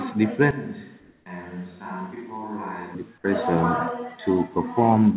different and some people like the pressure to perform